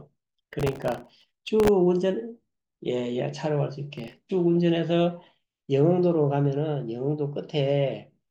그러니까 쭉 운전 예예 차로 갈 수 있게 쭉 운전해서 영흥도로 가면은 영흥도 끝에